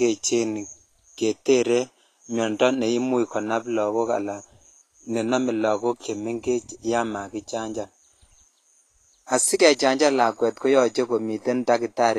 meng'echen ketere miondo neimuch konam lokok alan nenome lokok chemeng'ech yoon makichanjan, asikechanjan lakwet konyolu komiten takitari